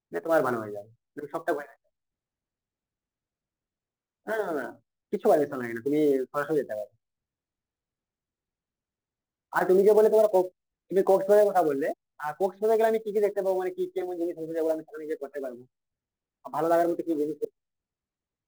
না তোমার ভালো হয়ে যাবে তুমি সবটা না না না কিছু পারমিশন লাগে না তুমি সরাসরি যেতে পারো আর তুমি যে বলে তোমার কক্স তুমি কক্সবাজারের কথা বললে আর কক্সবাজারে গেলে আমি কি কি দেখতে পাবো মানে কি কেমন জিনিস আছে যেগুলো আমি সেখানে গিয়ে করতে পারবো আর ভালো লাগার মতো কি জিনিস করতে